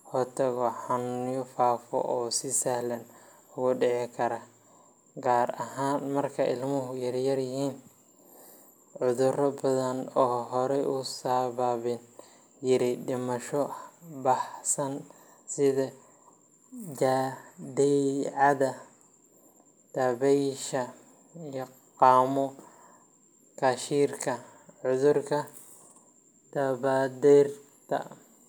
hortago xanuunno faafa oo si sahlan u dhici kara, gaar ahaan marka ilmuhu yaryahay. Cudurro badan oo horey u sababi jiray dhimasho baahsan sida jadeecada, dabaysha, qaamo qashiinka, cudurka dabadheerta